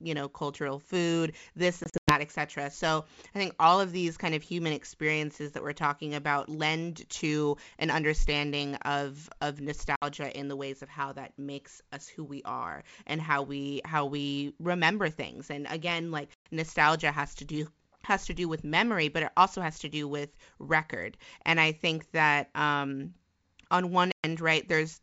you know, cultural food, this, this, and that, etc. So I think all of these kind of human experiences that we're talking about lend to an understanding of of nostalgia in the ways of how that makes us who we are and how we how we remember things. And again, like nostalgia has to do has to do with memory, but it also has to do with record. And I think that um on one end, right, there's